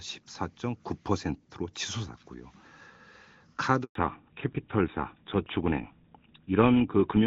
14.9%로 치솟았고요. 카드사, 캐피털사, 저축은행 이런 그